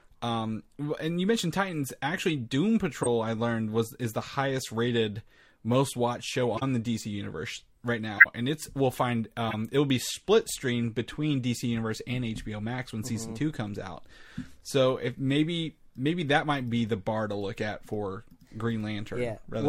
um and you mentioned Titans, actually Doom Patrol I learned was is the highest rated most watched show on the DC universe right now and it's we'll find um it'll be split streamed between DC universe and HBO Max when mm-hmm. season 2 comes out. So if maybe maybe that might be the bar to look at for Green Lantern. Yeah. Well,